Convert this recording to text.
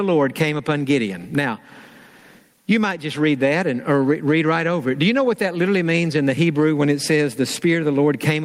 Lord came upon Gideon. Now, you might just read that and, or read right over it. Do you know what that literally means in the Hebrew when it says, The Spirit of the Lord came